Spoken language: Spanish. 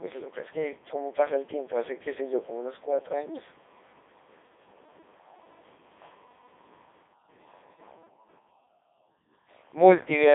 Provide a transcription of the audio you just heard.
uy, loca, es que cómo pasa el tiempo, hace qué sé yo, como unos cuatro años. Multiverso